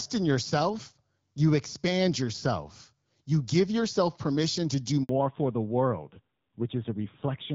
in yourself, you expand yourself. You give yourself permission to do more for the world, which is a reflection